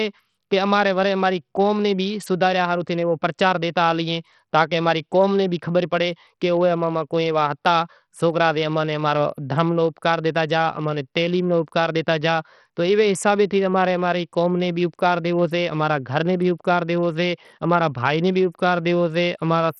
اے ہاروں